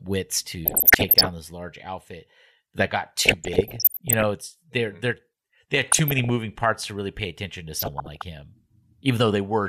wits to take down this large outfit that got too big. You know, it's they're mm-hmm. they're they had too many moving parts to really pay attention to someone like him, even though they were